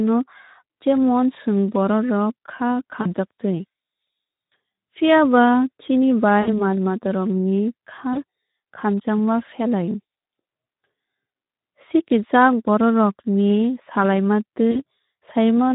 mano jemon chwng borok rok kha khamjaktwui. Phiaba chini bai mal mata rok ni kha khamjakma pherlai o. Swkijak borok rok ni salaimatwui sai